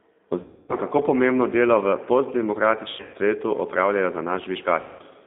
kako pomembno delo v postdemokratičnem svetu opravljajo za nas žvižgači.